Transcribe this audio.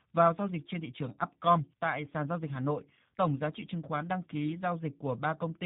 vào giao dịch trên thị trường Upcom tại sàn giao dịch Hà Nội. Tổng giá trị chứng khoán đăng ký giao dịch của 3 công